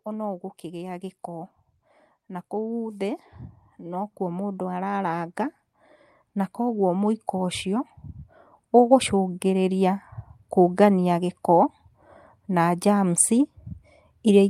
ũgũkĩgĩa gĩko. Na kũu thĩ, nokuo mũndũ araranga, na koguo mũiko ũcio, ũgũcungĩrĩria kũngania gĩko, na germs iria